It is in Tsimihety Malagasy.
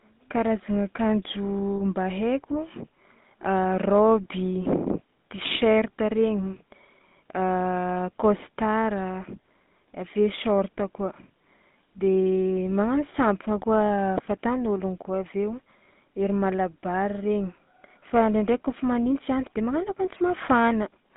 Karazagna akanjo mba haiko: raoby, t-shirt regny, costard, avy eo short koa de magnano sampogna koa fatan'ôlogno koa avy eo ery malabary regny fa ndraindraiky kaofa manintsy andro de magnano akanjo mafana.